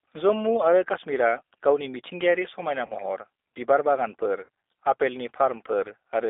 जम्मु आरो काश्मीरा गावनि मिथिंगायारि समायना महर, बिबार बागानफोर, आपेलनि फार्मफोर आरो